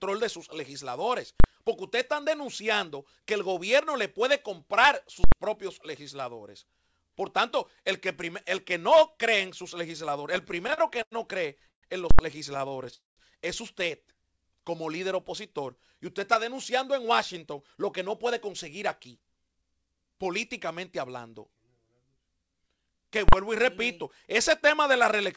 de sus legisladores, porque ustedes están denunciando que el gobierno le puede comprar sus propios legisladores. Por tanto, el que, el que no cree en sus legisladores, el primero que no cree en los legisladores es usted como líder opositor. Y usted está denunciando en Washington lo que no puede conseguir aquí, políticamente hablando que vuelvo y repito, ese tema de la